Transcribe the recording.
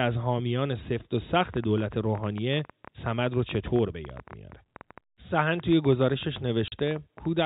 از حامیان سفت و سخت دولت روحانیه سمد رو چطور به یاد میاره سهن توی گزارشش نوشته کودکان